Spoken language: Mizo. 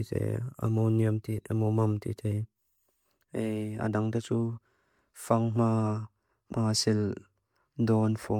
títe, ámóniam títe, ámómám títe. E adánta tsu fangmá masil dóan fo